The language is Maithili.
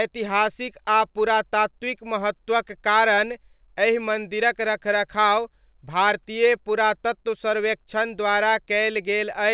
ऐतिहासिक आ पुरातात्विक महत्वक कारण एहि मन्दिरक रखरखाव भारतीय पुरातत्व सर्वेक्षण द्वारा कयल गेल